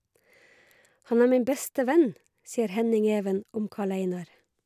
Han er min beste venn, sier Henning-Even om Karl-Einar.